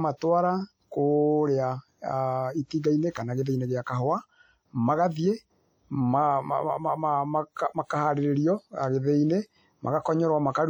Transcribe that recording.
akamatwara kũũrĩa itinga-inĩ kana gĩthĩi-inĩ gĩa kahũa, magathiĩ, makaharĩrĩrio gĩthĩ-inĩ, magakonyorwo, makarutwo